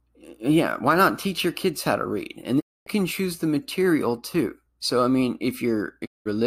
yeah, why not teach your kids how to read? And can choose the material too. So I mean, if you're